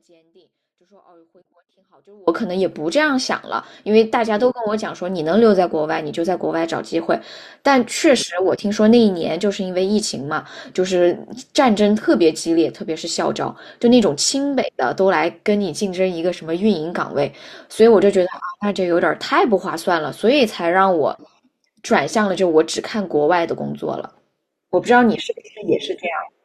我可能也不这样想了，因为大家都跟我讲说，你能留在国外，你就在国外找机会。但确实，我听说那一年就是因为疫情嘛，就是战争特别激烈，特别是校招。就那种清北的都来跟你竞争一个什么运营岗位，所以我就觉得啊，那就有点儿太不划算了，所以才让我转向了，就我只看国外的工作了。我不知道你是不是也是这样，